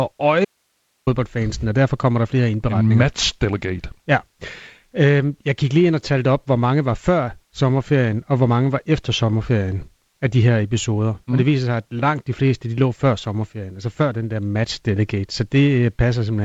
holder øje fodboldfansen, og derfor kommer der flere indberetninger. En match delegate. Ja. Øhm, jeg gik lige ind og talte op, hvor mange var før sommerferien, og hvor mange var efter sommerferien af de her episoder. Mm. Og det mm. viser sig, at langt de fleste, de lå før sommerferien, altså før den der match delegate. Så det øh, passer simpelthen